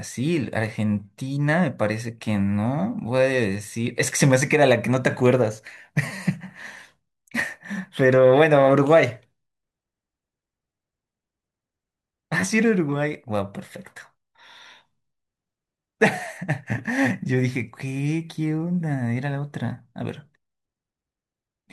Brasil. Argentina, me parece que no. Voy a decir. Es que se me hace que era la que no te acuerdas. Pero bueno, Uruguay. Ah, sí, era Uruguay. Wow, perfecto. Yo dije, ¿qué? ¿Qué onda? Era la otra. A ver.